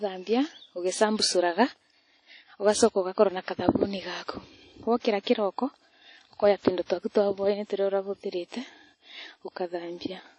gũthambia ũgĩcambucũraga ũgacoka ũgakorwo na kathavuni gaku. Wokĩra kĩroko ũkoya tũindo twaku twa vwainĩ tũrĩa ũravũthĩrĩte, ũkathambia.